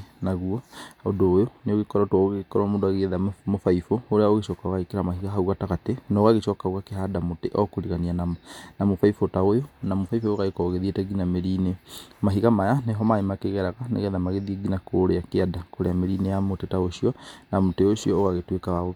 ,nagũo ũndũ ũyũ nĩ ũgĩkoretwo ũgĩkorwo mũndũ agĩetha mũbaibũ ũra ũgĩcokaga ũgekĩra mahiga haũ gatagatĩ no ũgagĩcoka ũgakĩhanda mũtĩ o kũrigania na mũbaibũ ũyũ na mũbaibũ ũyũ ũgagĩkorwo ũgĩthiĩte ngĩnya mĩrinĩ mahiga maya nĩ ho maĩ makĩgera nĩgetha magĩthiĩ nginya kũrĩa kĩanda kũrĩa mĩri-inĩ ya mũtĩ ta ũcio na mũtĩ ũcio ũgagĩtuĩka wa